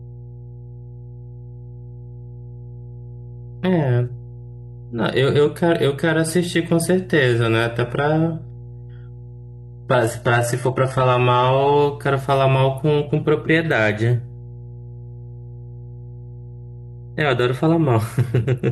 É, não, eu, eu quero, eu quero assistir com certeza, né? Até pra, pra, se pra- se for pra falar mal, eu quero falar mal com, com propriedade. Eu adoro falar mal.